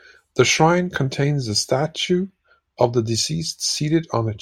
The shrine contains a statue of the deceased seated on a